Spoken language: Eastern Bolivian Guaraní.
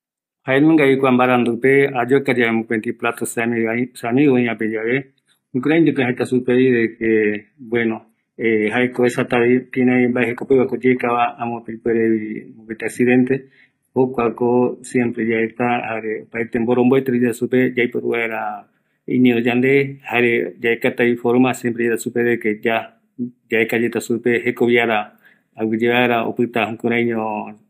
﻿Jaenunga vi kua mbarandupe, ayoka yave mopeti plato se amiga oïape yave, jukuraiñoko jaeta supevi, de que bueno, jaeko oesata kirai mbae jeko peguako oyekava, amope ipuerevi, mopeti accidente, jokuako siempre yaeta, jare opaete mboromboete ndie yaeta supe, yaiporu vaera iñiro yande, jare yaekatavi forma, siempre yaera supe de que ya, yaekayeta supe jekoviara, aguiye vaera opita jukuraiño